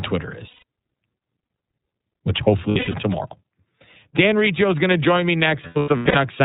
Twitter is, which hopefully isn't tomorrow. Dan Riccio is going to join me next, host of Canucks